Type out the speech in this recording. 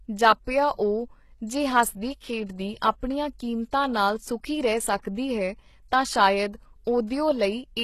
ਜਾਪਿਆ ਉਹ ਜੇ ਹੱਸਦੀ ਖੇਡਦੀ ਆਪਣੀਆਂ ਕੀਮਤਾਂ ਨਾਲ ਸੁਖੀ ਰਹਿ ਸਕਦੀ ਹੈ ਤਾਂ ਸ਼ਾਇਦ ਉਹਦਿਓ ਲਈ